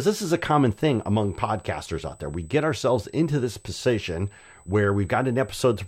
this is a common thing among podcasters out there. We get ourselves into this position where we've got an episode to